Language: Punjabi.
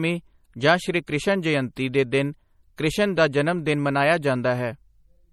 ਜਾਂ ਸ਼੍ਰੀ ਕ੍ਰਿਸ਼ਨ ਜਯੰਤੀ ਦੇ ਦਿਨ ਕ੍ਰਿਸ਼ਨ ਦਾ ਜਨਮ ਦਿਨ ਮਨਾਇਆ ਜਾਂਦਾ ਹੈ।